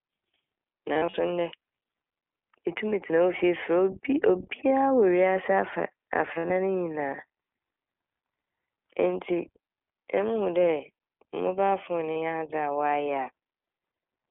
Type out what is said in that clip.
Naaso ndɛ itum tsena wo fie frɛ obi - obia a wɔ wiase afa - afanan ne nyinaa ntsi emi muhu dɛ "mobile phone" nye adze a wɔayɛ a